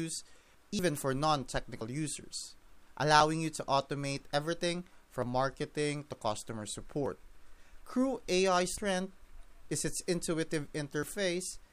even for non-technical users, allowing you to automate everything from marketing to customer support. Crew AI's strength is its intuitive interface